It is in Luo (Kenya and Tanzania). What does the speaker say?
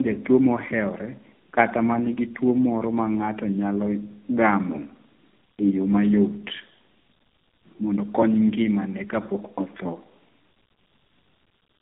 jatuo mohewore, kata mani gi tuo moro ma ng'ato nyalo gamo eyo mayot mondo okony ngimane kapok otho.